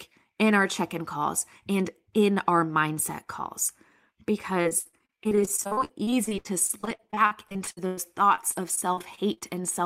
in our check in calls and in our mindset calls because it is so easy to slip back into those thoughts of self hate and self